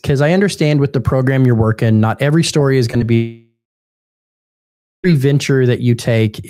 Because I understand with the program you're working, not every story is going to be every venture that you take